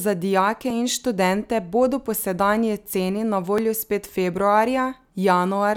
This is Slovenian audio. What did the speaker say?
za dijake in študente bodo po sedanji ceni na voljo spet februarja, januarske